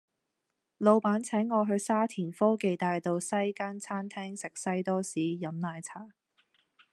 老闆請我去沙田科技大道西間餐廳食西多士飲奶茶